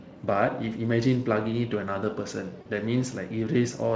but if imagine plugging it to other person that means like erase all